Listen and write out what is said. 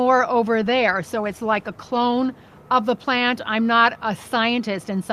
more over there. So it's like a clone of the plant. I'm not a scientist in